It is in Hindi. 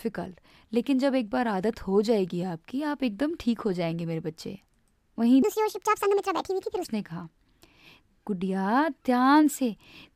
डिफ़िकल्ट लेकिन जब एक बार आदत हो जाएगी आपकी आप एकदम ठीक हो जाएंगे मेरे बच्चे वहीं दूसरी ओर चुपचाप संगमित्रा बैठी हुई थी फिर उसने कहा गुडिया ध्यान से